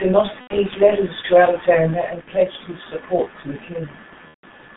Demosthenes' letters to Alexander and pledged his support to the king.